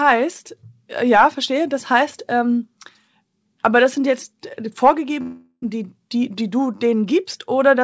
heißt, äh, ja, verstehe, das heißt, ähm, aber das sind jetzt äh, vorgegebene die, die, die du denen gibst oder